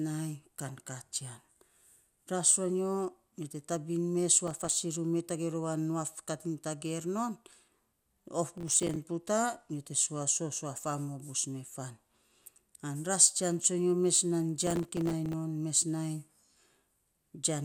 nainy kaan katsian, ras ronyo nyo te tabin mee sua fasiruu mee tagei rou a nuaf kat iny tageer non of busen puta nyo te sua sosua faamo bus mee fan. An ras jian tsonyo mes nainy jian kinai non an mes nainy jian